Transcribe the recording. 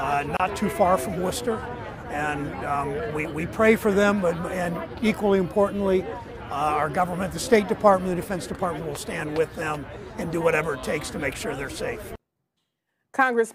uh, not too far from Wooster. And um, we, we pray for them, but, and equally importantly, uh, our government, the State Department, the Defense Department will stand with them and do whatever it takes to make sure they're safe. Congressman